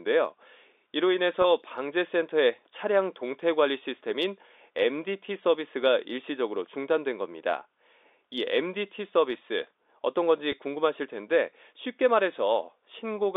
이로 인해서 방재센터의 차량 동태 관리 시스템인 MDT 서비스가 일시적으로 중단된 겁니다. 이 MDT 서비스, 어떤 건지 궁금하실 텐데 쉽게 말해서 신고가